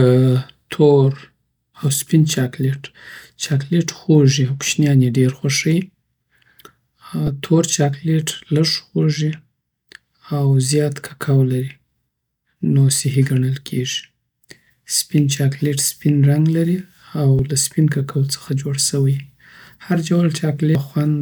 تور او سپین چاکلیټ. چاکلیټ خوږ وي او کوشنیان یی ډير خوښووی. تور چاکلیټ لږ خوږ او زیات کاکاو لري، نو صحي ګڼل کېږي. سپین چاکلیټ سپین رنګ لري او له سپین کاکاو څخه جوړ سوی وي. هر ډول چاکلیټ خوند